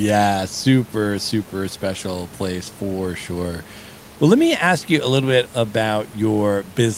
yeah, super, super special place for sure. Well, let me ask you a little bit about your